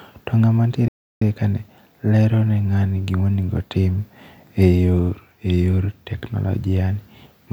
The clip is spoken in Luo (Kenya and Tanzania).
To ng'ama nitiere kaendi lero ne ng'ani gima onego otim e yor teknolojia ni